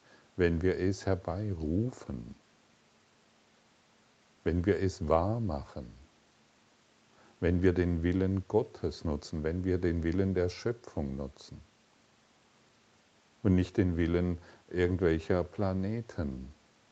wenn wir es herbeirufen, wenn wir es wahr machen, wenn wir den Willen Gottes nutzen, wenn wir den Willen der Schöpfung nutzen und nicht den Willen irgendwelcher Planeten,